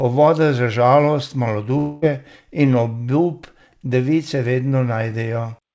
Povode za žalost, malodušje in obup device vedno najdejo.